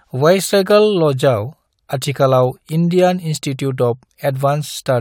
viceregal लजआव अथिखालाव Indian institute of advance study